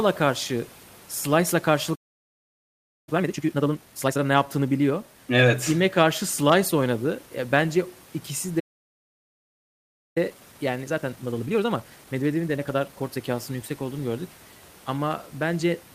karşı slice'la karşılık vermedi. Çünkü Nadal'ın slice'lara ne yaptığını biliyor. Evet. Tim'e karşı slice oynadı. E, bence ikisi de yani zaten Nadal'ı biliyoruz ama Medvedev'in de ne kadar kort zekasının yüksek olduğunu gördük. Ama bence